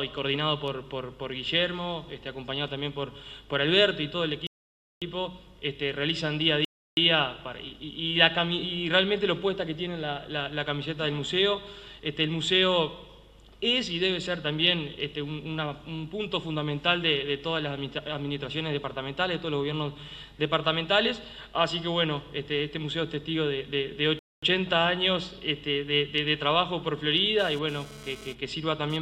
y coordinado por, Guillermo, este, acompañado también por, Alberto y todo el equipo, este, realizan día a día y, realmente lo opuesta que tiene la, la, camiseta del museo. Este, el museo es y debe ser también este, un, punto fundamental de, todas las administraciones departamentales, de todos los gobiernos departamentales. Así que bueno, este, este museo es testigo de, 80 años este, de, trabajo por Florida y bueno, que, sirva también